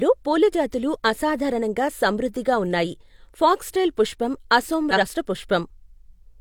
పూల జాతులు అసాధారణంగా సమృద్ధిగా ఉన్నాయి, ఫాక్స్టైల్ పుష్పం అసోమ్ రాష్ట్ర పుష్పం.